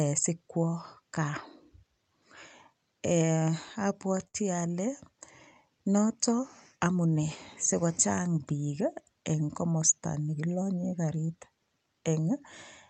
sikwo kaa apwoti ale noto amunee sikochang piik eng komosta nekilonye karit eng